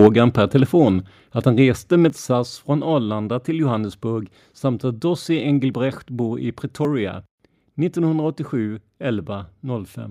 per telefon att han reste med SAS från Arlanda till Johannesburg samt att Dossi Engelbrecht bor i Pretoria 1987 11 05